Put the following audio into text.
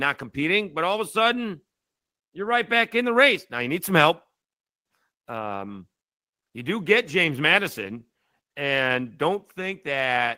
not competing, but all of a sudden you're right back in the race. Now you need some help. Um, you do get James Madison, and don't think that